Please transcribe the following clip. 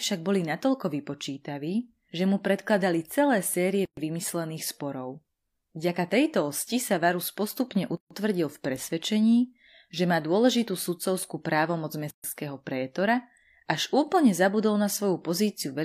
však boli natoľko vypočítaví, že mu predkladali celé série vymyslených sporov. Vďaka tejto osti sa Varus postupne utvrdil v presvedčení, že má dôležitú sudcovskú právomoc mestského prétora, až úplne zabudol na svoju pozíciu